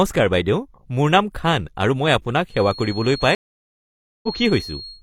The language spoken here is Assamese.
নমস্কাৰ বাইদেউ, মোৰ নাম খান আৰু মই আপোনাক সেৱা কৰিবলৈ পাই সুখী হৈছোঁ।